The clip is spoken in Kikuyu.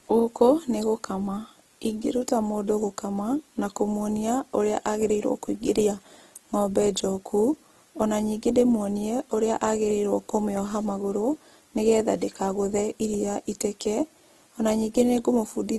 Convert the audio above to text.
Gũkũ nĩ gũkama. Ingĩruta mũndũ gũkama na kũmuonia ũrĩa agĩrĩirwo kũingĩria ng'ombe njoku, ona ningĩ ndĩmuonie ũrĩa agĩrĩirwo kũmĩoha magũrũ nĩ getha ndĩkagũthe iriia iteke. O na ningĩ nĩ ngũmũbundithia